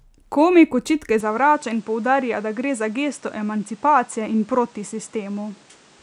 Komik očitke zavrača in poudarja, da gre za gesto emancipacije in proti sistemu.